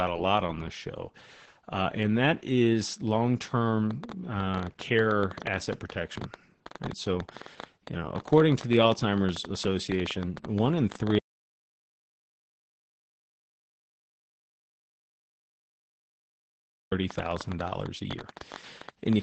a lot on this show. Uh, and that is long-term uh, care asset protection. Right? So, you know, according to the Alzheimer's Association, one in three $130,000 a year. And you